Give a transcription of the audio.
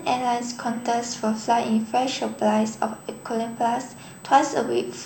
airlines Qantas will fly in fresh appliers of eucalyptus twice a week for